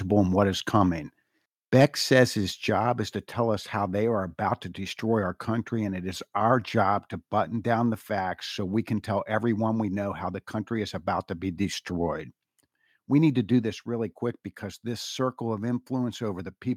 in what is coming. Beck says his job is to tell us how they are about to destroy our country, and it is our job to button down the facts so we can tell everyone we know how the country is about to be destroyed. We need to do this really quick because this circle of influence over the people